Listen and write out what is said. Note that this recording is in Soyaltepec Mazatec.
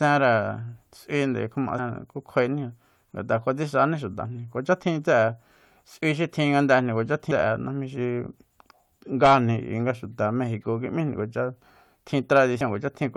s'uinde kjoma asen ku kjuaeni ngat'a kjua tsixani xutajni kuacha tjin ts'e súi xi tjin ngandejni kuacha tjin tse'e najmi xi ngajni k'ui nga xuta mejico kim'íjni kuacha tjin tradision kuacha tjin